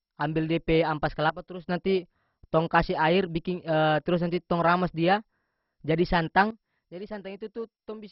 ambel dia pe ampas kalapa trus nanti tong kasi air biking trus nanti tong ramas dia jadi santang jadi santang itu tu tong bisa